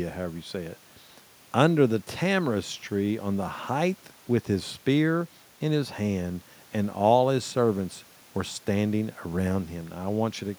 however you say it, under the tamarisk tree on the height with his spear in his hand, and all his servants were standing around him. Now, I want you to